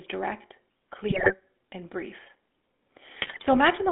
direct, clear, and brief? So imagine the